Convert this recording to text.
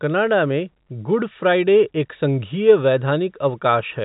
Canada में, Good Friday एक संघीय वैधानिक अवकाश